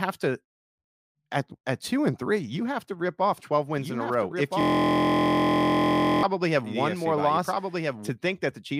have to at at two and three, you have to rip off twelve wins in a row if you probably have one more loss to think that the Chiefs